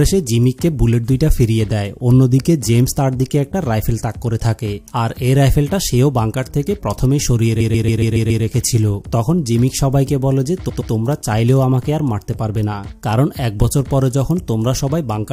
সে জিমিককে bullet দুইটা ফিরিয়ে দেয় অন্যদিকে জেমস তার দিকে একটা রাইফেল তাক করে থাকে আর এই রাইফেলটা সেও বাংকার থেকে প্রথমেই সরিয়ে রেখেছিল তখন জিমিক সবাইকে বলে যে তোমরা চাইলেও আমাকে আর মারতে পারবে না কারণ এক বছর পরে যখন তোমরা সবাই বাংকার